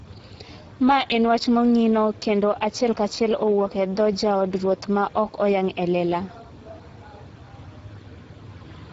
Mae en wach mongino kendo achiel kachiel owuok e dho jaod ruoth ma ok oyang e lela.